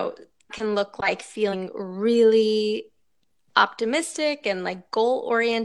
can look like feeling really optimistic and like goal oriented